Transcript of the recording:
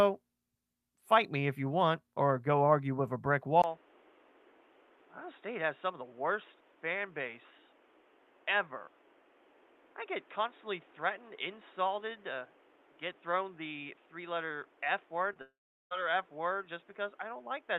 fight me if you want, or go argue with a brick wall. Ohio State has some of the worst fan base ever. I get constantly threatened, insulted, uh, get thrown the three letter F word, the letter F word, just because I don't like that team in